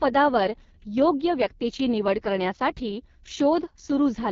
पदावर योग्य व्यक्तीची निवड करण्यासाठी शोध सुरु झाला.